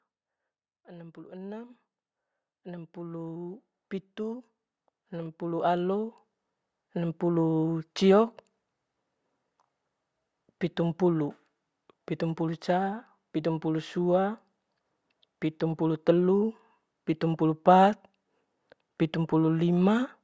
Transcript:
enem enempulu pitu enempulu alo enempulu ciok pitumpulu pitumpulu ca pitumpulu sua pitumpulu telu pitumpulu pat pitumpulu lima